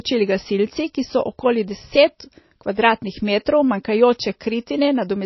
priskočili gasilci, ki so okoli deset kvadratnih metrov manjkajoče kritine